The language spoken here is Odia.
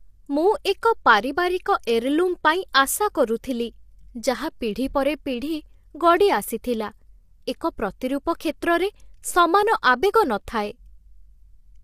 ମୁଁ ଏକ ପାରିବାରିକ ଏର୍‌ଲୁମ୍ ପାଇଁ ଆଶା କରୁଥିଲି, ଯାହା ପିଢ଼ି ପରେ ପିଢ଼ି ଗଡ଼ିଆସିଥିଲା। ଏକ ପ୍ରତିରୂପ କ୍ଷେତ୍ରରେ ସମାନ ଆବେଗ ନଥାଏ